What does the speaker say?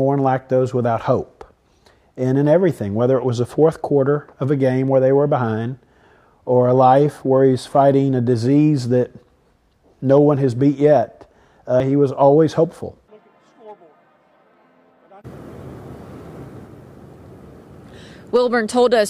mourn like those without hope. And in everything, whether it was the fourth quarter of a game where they were behind, or a life where he's fighting a disease that no one has beat yet, uh, he was always hopeful. Wilburn told us